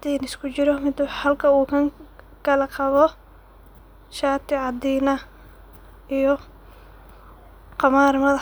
caadin isku jiro halka uu kan kale na qabo shati caadin ah iyo qamaar madax